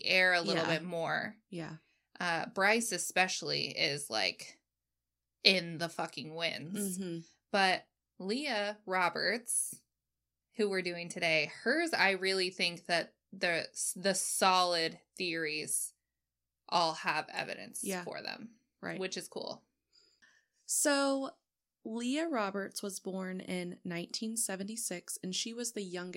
air a little yeah. bit more. Yeah. Uh, Bryce especially is like in the fucking winds. Mm-hmm. But Leah Roberts, who we're doing today, hers I really think that the the solid theories all have evidence yeah. for them. Right. Which is cool. So, Leah Roberts was born in 1976 and she was the youngest